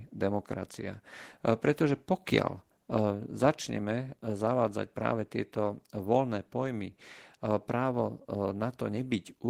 demokracia. E, pretože pokiaľ e, začneme e, zavádzať práve tieto voľné pojmy, právo na to nebyť